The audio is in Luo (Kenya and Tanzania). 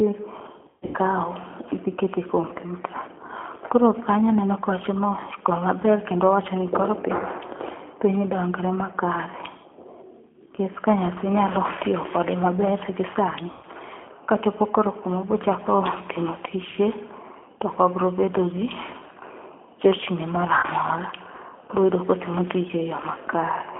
nikaw idhi ket e kompyuta. Koro kanyaneno kwachomo komaber kendo wachoni koro piny dongre makare. Nkech ka nyathi nyalo tiyo kode maber gi sani, kachopo koro kumobrochako timo tije tokobrobedo gi chochni moramora. Ibroyudo kotimo tichno e yo makare.